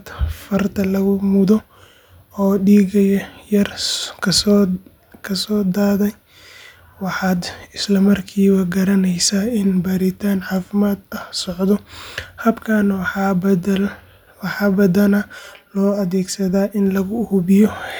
farta lagu mudo oo dhiig yar kasoo daaya, waxaad isla markiiba garanaysaa in baaritaan caafimaad ah socdo. Habkan waxaa badanaa loo adeegsadaa in lagu hubiyo